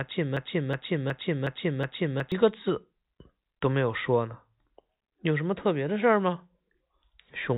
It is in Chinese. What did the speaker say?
个字都没有说呢。有什么特别的事吗？熊